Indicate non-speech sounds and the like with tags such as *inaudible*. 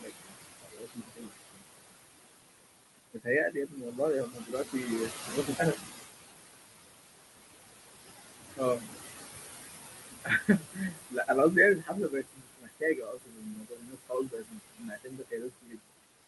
هم ما بقاش محتاجين متهيألي يا ابني والله هم دلوقتي موت الأهل. اه *laughs* لا انا قصدي يعني الحفله بقت مش محتاجه اصلا الموضوع الناس خلاص بقت معتمده كايروكي جدا